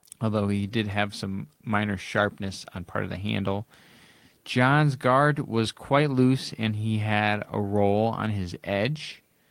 although he did have some minor sharpness on part of the handle. John's guard was quite loose and he had a roll on his edge.